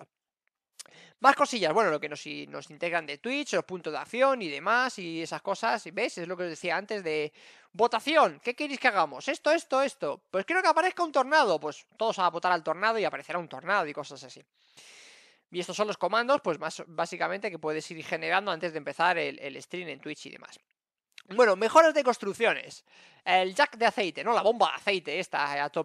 Más cosillas, bueno, lo que nos, integran de Twitch, los puntos de acción y demás y esas cosas, ¿veis? Es lo que os decía antes de votación, ¿qué queréis que hagamos? Esto, esto, esto. Pues quiero que aparezca un tornado, pues todos a votar al tornado y aparecerá un tornado y cosas así. Y estos son los comandos, pues más, básicamente que puedes ir generando antes de empezar el stream en Twitch y demás. Bueno, mejoras de construcciones. El jack de aceite, ¿no? La bomba de aceite esta a tope,